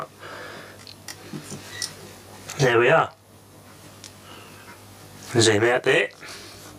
There we are. Zoom out there.